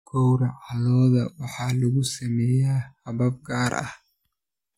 Gowraca lo'da waxaa lagu sameeyaa habab gaar ah.